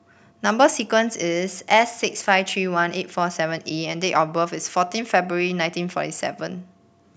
number sequence is S six five tree one eight four seven E and date of birth is fourteen February nineteen forty seven